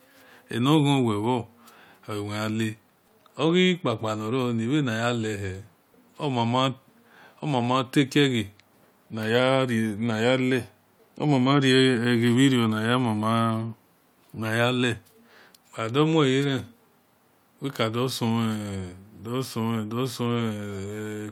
enoghowel bhor oluwa yan le oghi kpa-pkpa nor ror bhe naya lehe omama take eghe na ya le agha do mue yeren wil ka do soen do soen